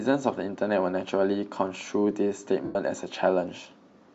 of the Internet will naturally construe this statement as a challenge